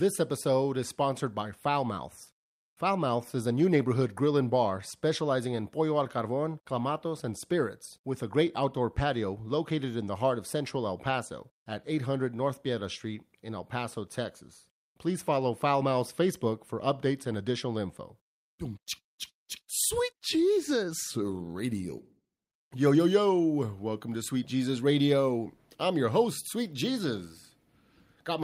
This episode is sponsored by Foulmouths. Mouths. Mouths is a new neighborhood grill and bar specializing in pollo al carbón, clamatos, and spirits, with a great outdoor patio located in the heart of central El Paso at 800 North Piedra Street in El Paso, Texas. Please follow Foulmouths Mouths Facebook for updates and additional info. Sweet Jesus Radio. Yo, yo, yo. Welcome to Sweet Jesus Radio. I'm your host, Sweet Jesus. Got